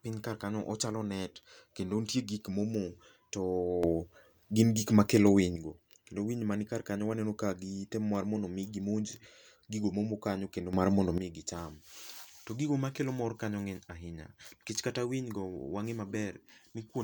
piny kar kanyo ochalo net, kendo nitie gik ma omo ,to gin gik makelo winygo. Kendo winy mani kar kanyo waneno ka gitemo mar mondo mi gimonj gigo momo kanyo kendo mar mondo mi gicham. To gigo makelo mor kanyo ng'eny ahinya, nikech kata winygo wang'e maber ni kuonde